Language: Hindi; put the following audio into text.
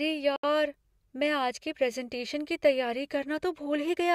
यार! मैं आज के प्रेज़ेंटेशन की तैयारी करना तो भूल ही गया!